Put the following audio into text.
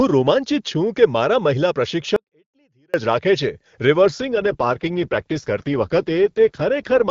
રોમાંચિત છું કે મારાં મહિલા પ્રશિક્ષક ધીરજ રાખે છે. રિવર્સિંગ અને પાર્કિંગની પ્રેક્ટિસ કરતી વખતે તે ખરેખર